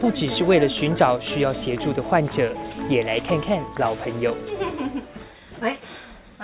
不只是为了寻找需要协助的患者，也来看看老朋友。喂，